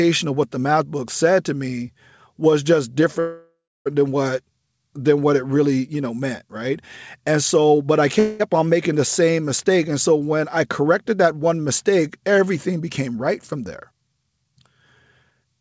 of what the math book said to me was just different than what than what it really you know meant right and so but i kept on making the same mistake and so when i corrected that one mistake everything became right from there